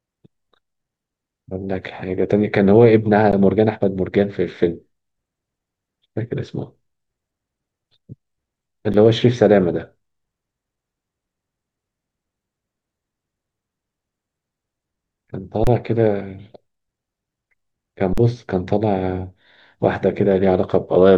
أقول لك حاجة تانية كان هو ابن مرجان أحمد مرجان في الفيلم مش فاكر اسمه اللي هو شريف سلامة ده كان طالع كده كان بص كان طالع واحدة كده ليها علاقة بقضايا